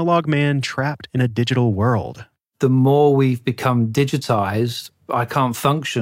analog man trapped in a digital world. The more we've become digitized, I can't function